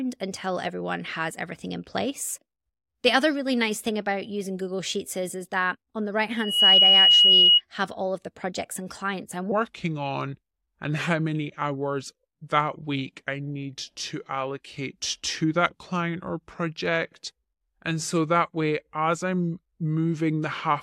until everyone has everything in place. The other really nice thing about using Google Sheets is, is that on the right hand side, I actually have all of the projects and clients I'm working on and how many hours that week I need to allocate to that client or project. And so that way, as I'm moving the half